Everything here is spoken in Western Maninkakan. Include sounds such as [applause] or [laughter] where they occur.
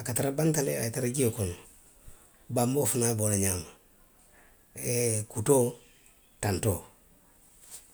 ka tara banta le a ye tara jio kono, banboo fanaŋ be wo le ňaama. Eee [hesitation] kutoo, tantoo.